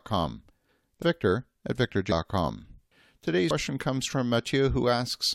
victor at victorjm.com. Today's question comes from Mathieu, who asks